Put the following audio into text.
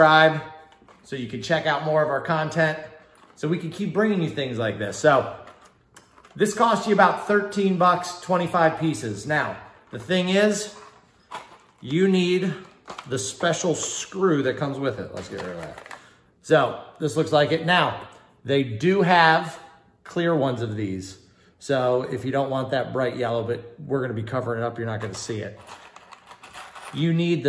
subscribe, so you can check out more of our content, so we can keep bringing you things like this. So this cost you about 13 bucks, 25 pieces. Now, the thing is, you need the special screw that comes with it. Let's get rid of that. So this looks like it. Now, they do have clear ones of these. So if you don't want that bright yellow, but we're gonna be covering it up, you're not gonna see it. You need the